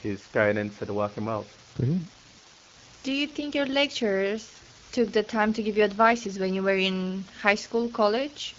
who's going into the working world. Brilliant. Do you think your lecturers took the time to give you advices when you were in high school, college,